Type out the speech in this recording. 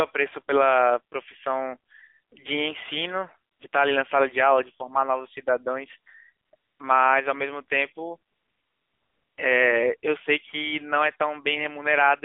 apreço pela profissão de ensino, de estar ali na sala de aula, de formar novos cidadãos, mas ao mesmo tempo, é, eu sei que não é tão bem remunerada